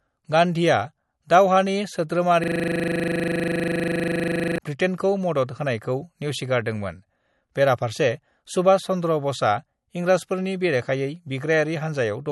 "गान्धीआ दावहानि सोद्रोमारि बृटेनखौ मदद होनायखौ नेवसिगारदोंमोन, बेराफारसे सुभाष चन्द्र बसआ इंराजफोरनि बेरेखायै बिग्रायारि हानजायाव